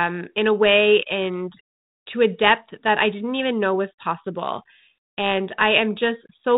um, in a way and to a depth that I didn't even know was possible. And I am just so